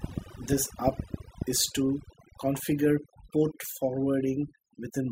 this up is to configure port forwarding within